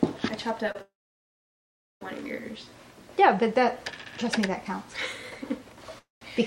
I chopped up one of yours. Yeah, but that, trust me, that counts.